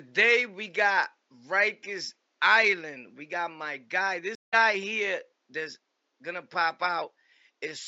Today we got Rikers Island. We got my guy. This guy here that's gonna pop out is